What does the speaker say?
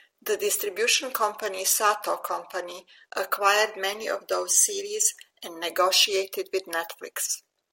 The distribution company Sato Company acquired many of those series and negotiated with Netflix.